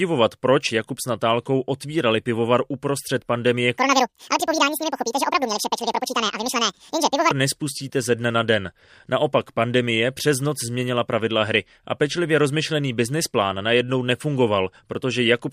podivovat, proč Jakub s Natálkou otvírali pivovar uprostřed pandemie koronaviru, ale při povídání s nimi pochopíte, že opravdu měli vše pečlivě propočítané a vymyšlené. Jenže pivovar nespustíte ze dne na den. Naopak pandemie přes noc změnila pravidla hry a pečlivě rozmyšlený biznis plán najednou nefungoval, protože Jakub